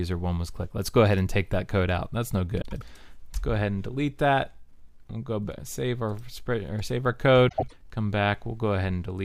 user one was clicked. Let's go ahead and take that code out. That's no good. Let's go ahead and delete that. We'll go back, save our spread or save our code. Come back. We'll go ahead and delete